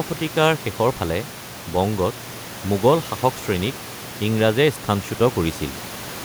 শতিকাৰ শেষৰ ফাললৈকে বংগত মোগল শাসক শ্ৰেণীক ইংৰাজে স্থানচ্যুত কৰিছিল।